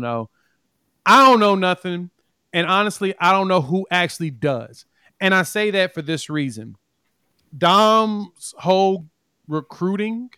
know. I don't know nothing, and honestly, I don't know who actually does. And I say that for this reason. Dom's whole recruiting